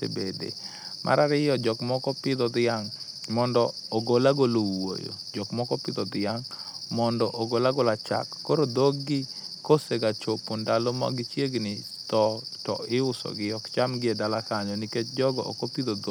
osebetie. Mar ariyo jok moko pidho dhiang' mondo ogol agola owuoyo, jok moko pidho dhiang' mondo ogol agola chak. Koro dhogi kosega chopo ndalo magichiegni tho to iusogi, ok chamgi e dala kanyo nikech jogo ok opidho dhok